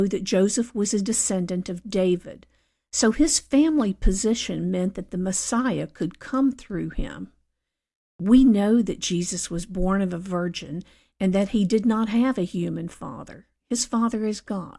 that Joseph was a descendant of David, so his family position meant that the Messiah could come through him. We know that Jesus was born of a virgin and that he did not have a human father. His father is God.